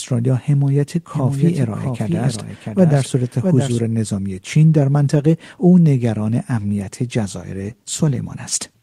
استرالیا حمایت کافی ارائه کرده است و در صورت حضور نظامی چین در منطقه او نگران امنیت جزایر سلیمان است